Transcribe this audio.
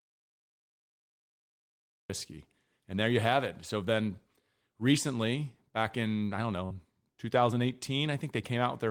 whiskey. And there you have it. So then recently, back in, I don't know, 2018, I think they came out with their